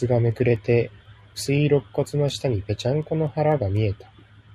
がめくれて、薄い肋骨の下に、ぺちゃんこの腹が見えた。